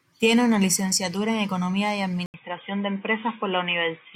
Tiene una Licenciatura en Economía y Administración de Empresas por la Universidad